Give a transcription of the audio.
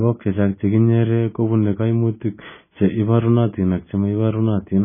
Lakok chechang chekinyereekubune kaimutik che inarunatun ak che ma inabarunotin.